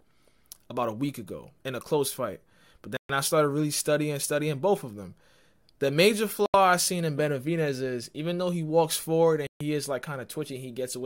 about a week ago in a close fight, but then I started really studying, studying both of them. The major flaw I've seen in Benavidez is even though he walks forward and he is like kind of twitching, he gets away